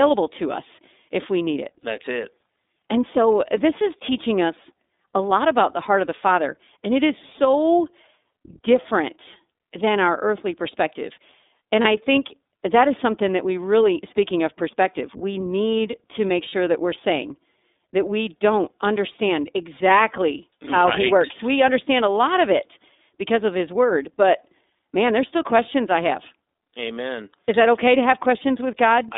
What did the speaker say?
to us if we need it. That's it. And so this is teaching us a lot about the heart of the Father, and it is so different than our earthly perspective. And I think that is something that we really, speaking of perspective, we need to make sure that we're saying that we don't understand exactly mm, how right. he works. We understand a lot of it because of his word, but man, there's still questions I have. Amen. Is that okay to have questions with God?